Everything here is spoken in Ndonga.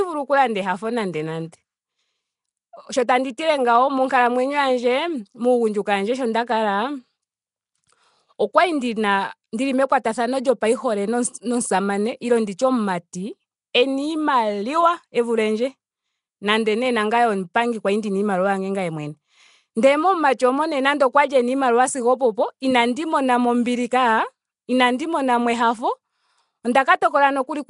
vulu oku landa ehafo nande nande. Sho tandi tile ngawo. monkalamwenyo yandje muugundjuka wandje sho nda kala okwali ndina. ndili mekwatathano lyopaihole nomusamane nenge nditye omumati ena iimaliwa e vulendje. nando nee nangame omupangi kwali ndina iimaliwa yandje ngame mwene. Ndele momumati moka nande okwali ena iimaliwa sigo oompono. inandi monamo ombili kaa. Inandi mona mo ehafo. onda ka tokola nokuli